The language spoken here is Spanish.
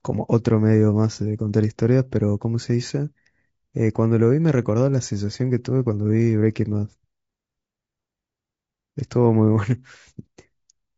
como otro medio más de contar historias, pero ¿cómo se dice? Eh, cuando lo vi me recordó la sensación que tuve cuando vi Breaking Bad. Estuvo muy bueno.